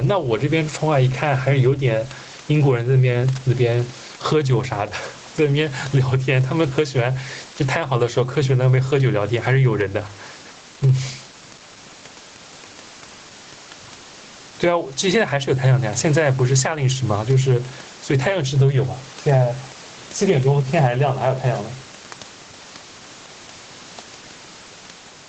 那我这边窗外一看，还是有点英国人在那边那边喝酒啥的，在那边聊天，他们可喜欢，就太好的时候，可喜欢在那边喝酒聊天，还是有人的。嗯。对啊，我这现在还是有太阳的呀。现在不是夏令时嘛，就是所以太阳值都有啊。现在七点钟天还亮的，还有太阳呢。